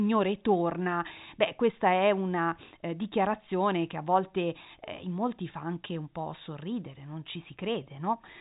Signore torna, beh, questa è una eh, dichiarazione che a volte eh, in molti fa anche un po' sorridere, non ci si crede, no?